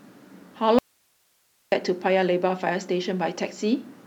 how long get to Paya Lebar Fire Station by taxi